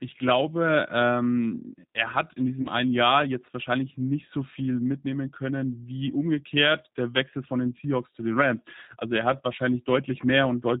Ich glaube, ähm, er hat in diesem einen Jahr jetzt wahrscheinlich nicht so viel mitnehmen können wie umgekehrt der Wechsel von den Seahawks zu den Rams. Also er hat wahrscheinlich deutlich mehr und